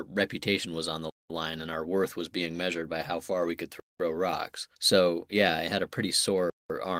reputation was on the line and our worth was being measured by how far we could throw rocks. So, yeah, I had a pretty sore arm